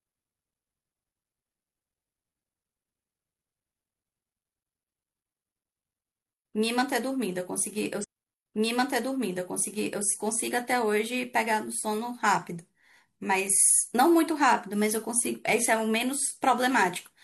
me manter dormindo. Eu consegui, eu consigo até hoje pegar no sono rápido, mas não muito rápido, mas eu consigo. Esse é o menos problemático.